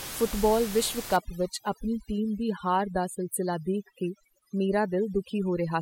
football ਵਿਸ਼ਵ cup ਵਿੱਚ ਆਪਣੀ ਟੀਮ ਦੀ ਹਾਰ ਦਾ ਸਿਲਸਿਲਾ ਦੇਖ ਕੇ ਮੇਰਾ ਦਿਲ ਦੁਖੀ ਹੋ ਰਿਹਾ